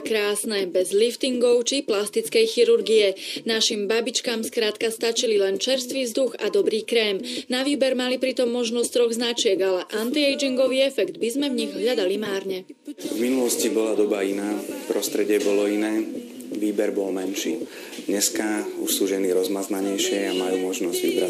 krásne, bez liftingov či plastickej chirurgie. Našim babičkám skrátka stačili len čerstvý vzduch a dobrý krém. Na výber mali pritom možnosť troch značiek, ale anti-agingový efekt by sme v nich hľadali márne. V minulosti bola doba iná, prostredie bolo iné, výber bol menší. Dneska už sú ženy rozmaznanejšie a majú možnosť vybrať